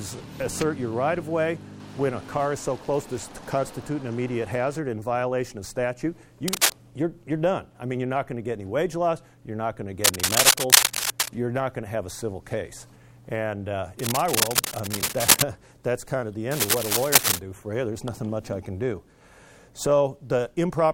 ex- assert your right of way when a car is so close to constitute an immediate hazard in violation of statute, you, you're, you're done. I mean, you're not going to get any wage loss, you're not going to get any medicals, you're not going to have a civil case. And uh, in my world, I mean, that, that's kind of the end of what a lawyer can do for you. There's nothing much I can do. So the improper